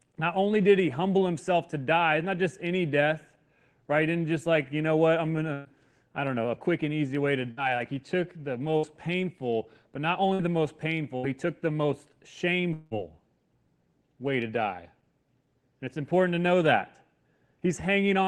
not only did he humble himself to die, it's not just any death, right? And just like, you know what, I'm going to, I don't know, a quick and easy way to die. Like he took the most painful, but not only the most painful, he took the most shameful way to die. And it's important to know that. He's hanging on